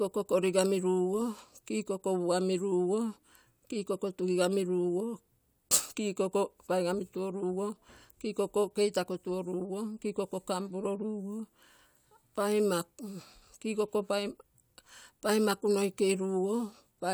korigami rugo, kikoko upugami rugo, kikoko tugigami rugo, kikoko paigami tuorugokikoko ketako tuo rugo, kikoko kampuro rugo, paimaku, paimaku noikei rugo,